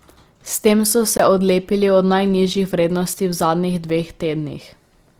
S tem so se odlepili od najnižjih vrednosti v zadnjih dveh tednih.